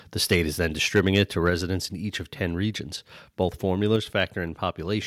The state is then distributing it to residents in each of 10 regions. Both formulas factor in population